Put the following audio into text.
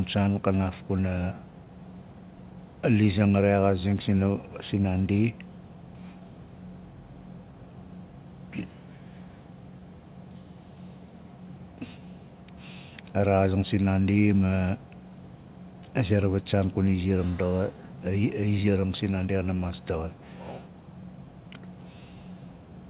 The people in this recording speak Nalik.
saan kanaaf kuna a lizang a rexaazing sinaandi a rexaazang sinaandi ma a ze ra wat a ze ra wat saan kuna iziaring ndaxa ai- aiziaranf sinaandi xana maas daxa